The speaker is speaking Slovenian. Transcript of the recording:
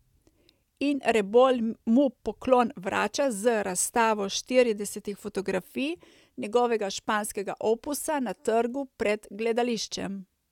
In Rebolj mu poklon vrača z razstavo štiridesetih fotografij njegovega španskega opusa na trgu pred gledališčem.